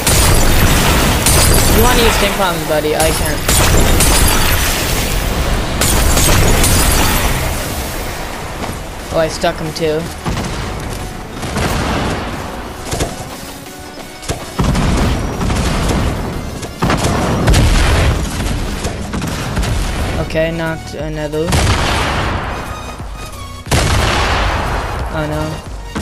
You wanna use ping pongs, buddy? I can't. Oh, I stuck him too. Okay, knocked another. Oh no.